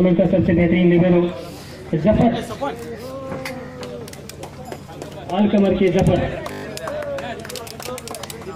का सबसे बेहतरीन लिबेरो जफर अलकमर के जफर